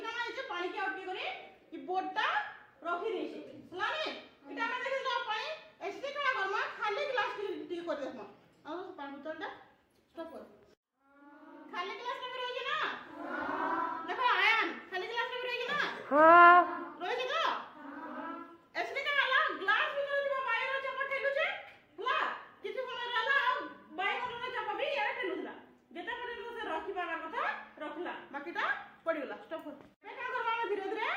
का है जे पानी के आउट करे कि बोटा रखी दे छे सुना ने इटा में देखे जाओ तो पानी ऐसे का गरमा खाली ग्लास के टी कर दे हम आओ पानी बोतलटा स्टॉप कर खाली ग्लास में रहिए ना देखो आयन खाली ग्लास में रहिए ना हां বাকিটা পড়িগলা স্টপ কর এটা কাজ করবা ধীরে ধীরে